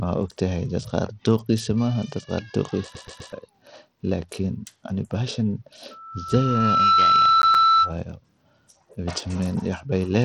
ma aho ogtahay dadka adoo qabso ma aha dadka ado qabso waayo laakiin ani bahashan Zayd ay an jeclahay waayo Vitamine yaxbay